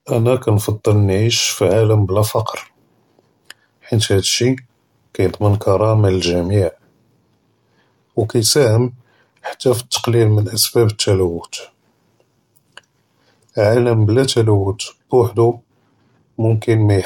אַנָא כַּנְפַדֵּל נְעַיֵּש פִּעָלַם בְּלַא פַּקֶּר, חֵית הָאדִי כַּיְדַמֶּן כְּרָאמַה לְלְגַ'מִيع, וְכַיִסַהֵם חַתַּּא פִּתַּקְלִיל מִן אַסְבַּאב אֶת-תְּלוּת, עָלַם בְּלַא תְּלוּת בּוּחְדוֹ מֻכְתַּנְשׁ